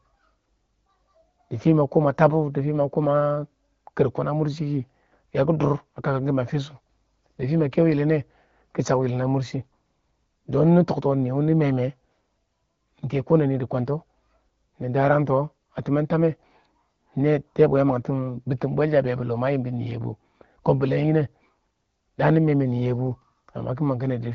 dɪ ma kʊ ma tabu fɪ ma kɪr kiɪn a mʊr shɪ kɪ yaki dʊr a kakan kɪmɔ a fishau bwɛl fɪ ma kɛ wɪɪn yɪlɪn nɛ kɪ shak wɪɪn yɪlɪn a murshi dean nɪ tixtx nɪ wʊ a mʊr shɪ nɪ mɪ mɪ kɛ nɪ dɪ kwants nɪ darangts a tɪmɛn tamɛ, tɛɛ bwee a mangtin bibtin bwelshe a be bu longɪm, a yɪmba nɪɪn yɛbʊ kiɪn bɛle yɪn a? daan nɪ mee-mɪ nɪɪn yɛbʊ kiɪn kɪ mang kɛnɛdɪ dɪ